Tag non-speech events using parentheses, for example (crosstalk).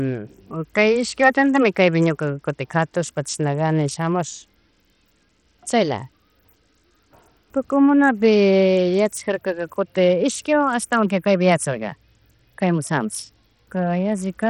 (hesitation) kay ishki (unintelligible) kaypika ñukaka katushpa chishna kani shamush (noise) chayla. Comunapi (hesitation) yachakjarkaka kutin ishki wawa ashtawan kapika yacharka kaymun shamush, (hesitation) yalli